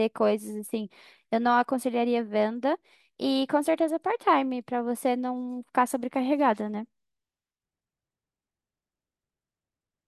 coisas, assim, eu não aconselharia venda. E com certeza part-time, pra você não ficar sobrecarregada, né?